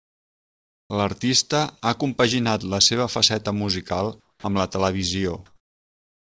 L'artista ha compaginat la seva faceta musical amb la televisió.